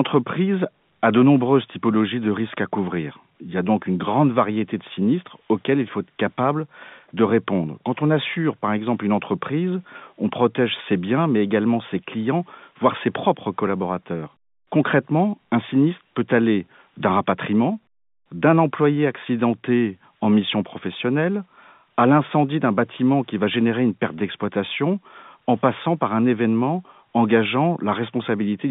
entreprise a de nombreuses typologies de risques à couvrir. Il y a donc une grande variété de sinistres auxquels il faut être capable de répondre. Quand on assure, par exemple, une entreprise, on protège ses biens, mais également ses clients, voire ses propres collaborateurs. Concrètement, un sinistre peut aller d'un rapatriement, d'un employé accidenté en mission professionnelle, à l'incendie d'un bâtiment qui va générer une perte d'exploitation, en passant par un événement engageant la responsabilité